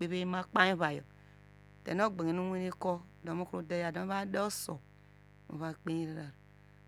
ekpeve mu okpei ovai yor tenu ogbany ke mu wine ko mudeya do muva de oro mu va kpei irara